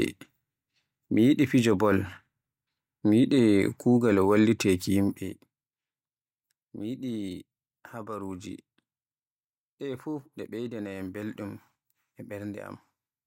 mi yiɗi fijo bol, mi yiɗi kugaal walliteki yimɓe, mi yiɗi habaruuji. De fuf e ɗe ɓeyda na yam belɗum e ɓernde am,